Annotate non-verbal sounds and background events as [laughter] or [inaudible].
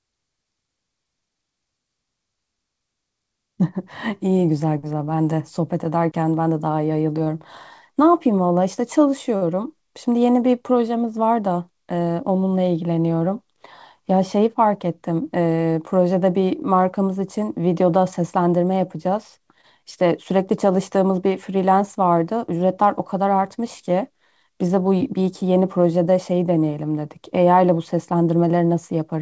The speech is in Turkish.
[laughs] İyi, güzel güzel. Ben de sohbet ederken ben de daha iyi ayılıyorum. Ne yapayım valla işte çalışıyorum. Şimdi yeni bir projemiz var da e, onunla ilgileniyorum. Ya şeyi fark ettim. E, projede bir markamız için videoda seslendirme yapacağız. İşte sürekli çalıştığımız bir freelance vardı. Ücretler o kadar artmış ki biz de bu bir iki yeni projede şeyi deneyelim dedik. AI ile bu seslendirmeleri nasıl yaparız